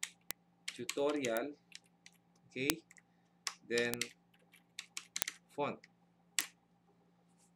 tutorial. Okay? Then, font.